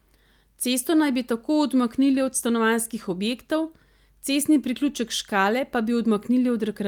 Cesto naj bi tako odmaknili od stanovanjskih objektov, cestni priključek Škale pa bi odmaknili od